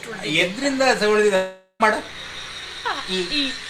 ಎದ್ರಿಂದ ಸವಳಿದ ಮಾಡು ಈ